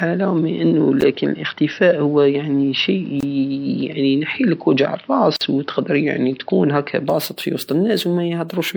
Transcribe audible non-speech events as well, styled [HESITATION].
وحالة ميانو- لكن الاختفاء يعني هو شيء يعني [HESITATION] ينحيلك وجع الراس وتقدر يعني تكون هكا باسط في وسط الناس وميهدروش